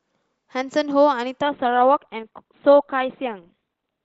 Hanson Ho Anita Sarawak and Soh Kay Siang